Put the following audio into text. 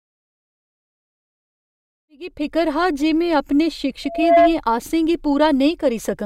बड्डे होंदे, मिगी फिकर हा जे में अपने शिक्षकें दियें आसें गी पूरा नेईं करी सकङ।